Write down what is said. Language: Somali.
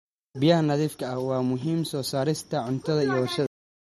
Biyaha nadiifka ah waa muhiim soo saarista cuntada iyo warshadaha.